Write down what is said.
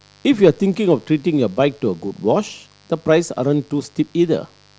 if you're thinking of treating your bike to a good wash the price aren't too steep either